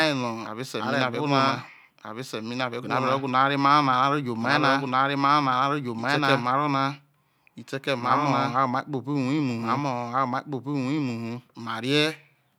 no a re who na, avo ese mai nu a be wha na okeno a be ro vue omai no ma rro emaha no̱ aro ye omai na tite eke no ma rro na ma moho, a woomai kpobo̱ uwa imu hu,